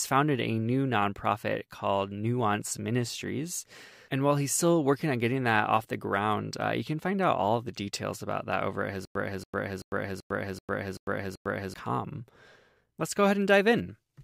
founded a new nonprofit called Nuance Ministries. And while he's still working on getting that off the ground, uh, you can find out all the details about that over at his geekyjustin.com. Let's go ahead and dive in.